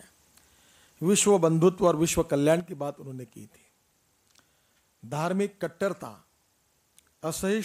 विश्व बंधुत्व और विश्व कल्याण की बात उन्होंने की थी धार्मिक कट्टरता असहिष्णुता